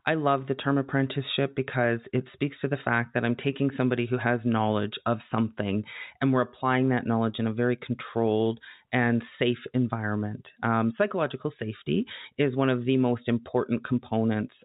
I love the term apprenticeship because it speaks to the fact that I'm taking somebody who has knowledge of something and we're applying that knowledge in a very controlled and safe environment. Um, psychological safety is one of the most important components